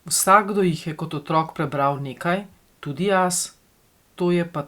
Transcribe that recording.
Vsakdo jih je kot otrok prebral nekaj, tudi jaz, to je pa